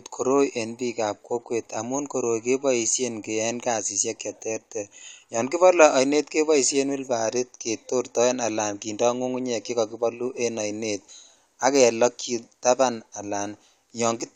koroi en bik ab kokwet amun koroi koboishen keyon kasishek che terter yon kibole oinet koboishen olbarit ketortoen ala kindo ngungunyek chekokibolu en oinet ak kelokyi taban ala yon